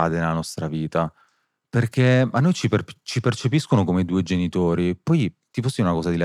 nella nostra vita, perché a noi ci, per, ci percepiscono come due genitori, poi ti posso dire una cosa